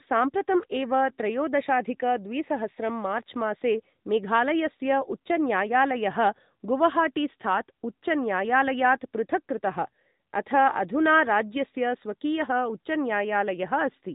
साम्प्रतम् एव त्रयोदशाधिक द्विसहस्रं मार्चमासे मेघालयस्य उच्चन्यायालयः गुवाहाटीस्थात् उच्चन्यायालयात् पृथक् कृतः, अथ अधुना राज्यस्य स्वकीयः उच्चन्यायालयः अस्ति।